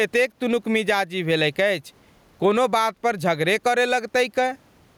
एतेक तुनकमिजाजी भेलैक अछि कोनो बात पर झगडे करय लगतैकए ।